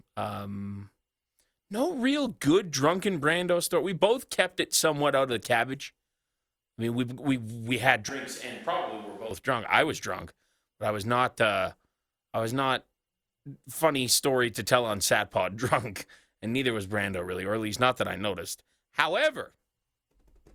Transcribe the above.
Um, no real good drunken Brando story. We both kept it somewhat out of the cabbage. I mean, we we we had drinks and probably were both drunk. I was drunk, but I was not. Uh, I was not funny story to tell on Satpod drunk, and neither was Brando really, or at least not that I noticed. However,